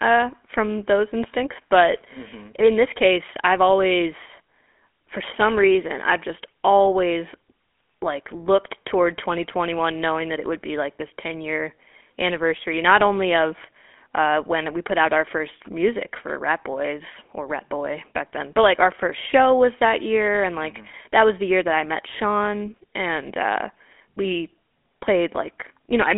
uh, from those instincts. But mm-hmm. in this case, I've always, for some reason, I've just always like looked toward 2021 knowing that it would be like this 10 year anniversary, not only of uh, when we put out our first music for Rat Boys or Rat Boy back then. But like our first show was that year, and like mm-hmm. that was the year that I met Sean, and uh, we played like you know I